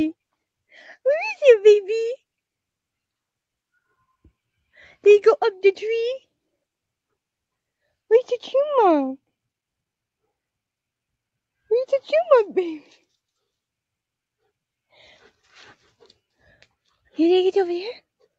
Where is your baby? They go up the tree. Where's the chipmunk? Where's the chipmunk, baby? You think it's over here?